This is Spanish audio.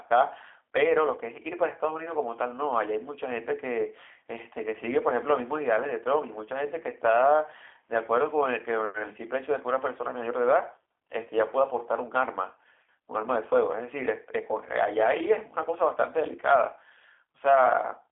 acá, pero lo que es ir para Estados Unidos como tal, no. Allá hay mucha gente que, este, que sigue, por ejemplo, los mismos ideales de Trump y mucha gente que está de acuerdo con el, que el simple hecho de que una persona mayor de edad este, ya pueda portar un arma, un arma de fuego. Es decir, es- es con- allá ahí es una cosa bastante delicada. O sea...